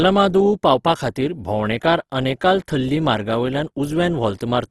मुथ्यालामादुवू पावपाखातीर भोंवडेकार अनेकाल थल्ली मार्गावयल्यान उजव्यान व्होल्त मारतात.